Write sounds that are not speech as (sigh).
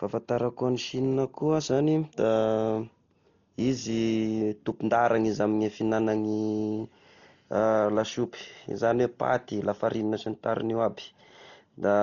Fahafatarako any Chine koa zany da izy tompon-daharagny izy amy fihignana ny (hesitation) a lasopy, izany hoe paty, lafarigna sy ny taragny io aby, da